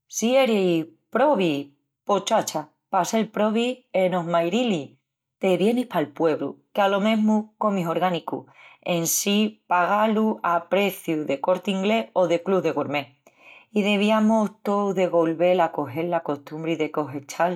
Si eris probi, pos chacha, pa sel probi enos Mairilis, te vienis pal puebru que a lo menus comis orgánicu en sin pagá-lu a preciu de Corti Inglés o de Club del Gourmet. I deviamus tous de golvel a cogel la costumbri de cogechal,